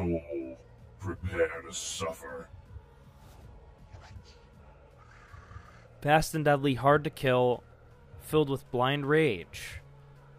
soul. Prepare to suffer. Fast and deadly, hard to kill, filled with blind rage.